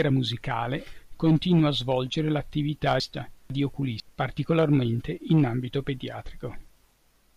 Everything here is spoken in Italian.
musicale continua a svolgere l'attività di oculista, particolarmente in ambito pediatrico.